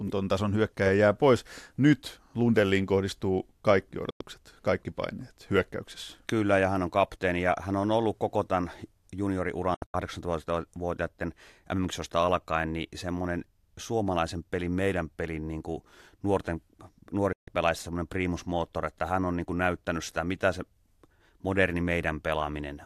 kun ton tason hyökkäjä jää pois. Nyt Lundellin kohdistuu kaikki odotukset, kaikki paineet hyökkäyksessä. Kyllä, ja hän on kapteeni, ja hän on ollut koko tämän junioriuransa 18-vuotiaiden mm alkaen, niin semmoinen suomalaisen pelin, meidän pelin niin kuin nuorten, nuorista pelaajista semmoinen primusmoottori, että hän on niin kuin näyttänyt sitä, mitä se moderni meidän pelaaminen